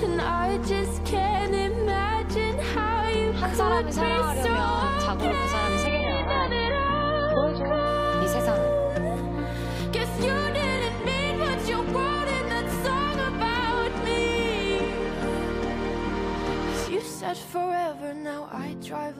And I just can't 사람이 살아가려면 자고로 그 사람이 세계를 알아야지 보여줘 이 세상을 said forever, now I drive